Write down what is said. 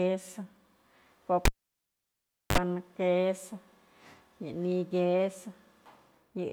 queso, pop´pë guadalupana queso, yë ni'iy quiesë yëyëch